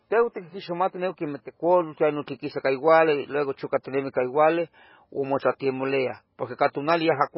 tehua tiquixmatih quemeh teculotl, tlenoh quisah cah youali, luego chucatinimi ca youali o motlstemolih, porque ca tunali yaha